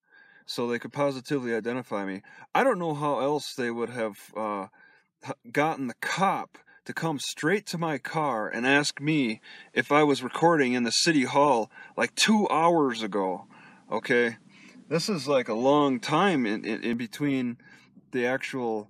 so they could positively identify me. I don't know how else they would have uh, gotten the cop to come straight to my car and ask me if I was recording in the city hall like two hours ago. Okay, this is like a long time in, in, in between the actual